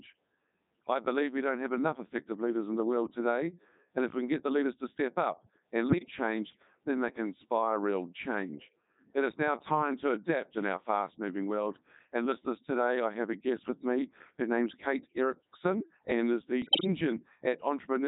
I believe we don't have enough effective leaders in the world today, and if we can get the leaders to step up and lead change, then they can inspire real change. It is now time to adapt in our fast moving world. And listeners, today I have a guest with me. Her name's Kate Erickson and is the engine at Entrepreneurs